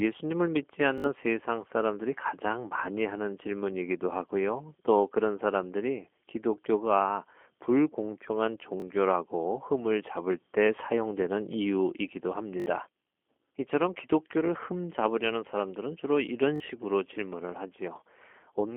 예수님을 믿지 않는 세상 사람들이 가장 많이 하는 질문이기도 하고요. 또 그런 사람들이 기독교가 불공평한 종교라고 흠을 잡을 때 사용되는 이유이기도 합니다. 이처럼 기독교를 흠 잡으려는 사람들은 주로 이런 식으로 질문을 하지요.